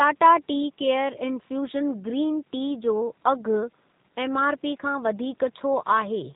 Tata tea care infusion green tea जो अघु MRP खां वधीक छो आहे?